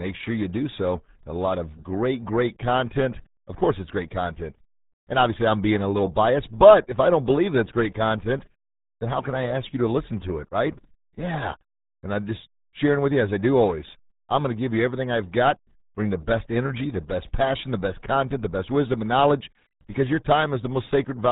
make sure you do so. A lot of great, great content. Of course, it's great content. And obviously, I'm being a little biased, but if I don't believe that's great content, then how can I ask you to listen to it, right? Yeah. And I'm just sharing with you, as I do always, I'm going to give you everything I've got, bring the best energy, the best passion, the best content, the best wisdom and knowledge, because your time is the most sacred,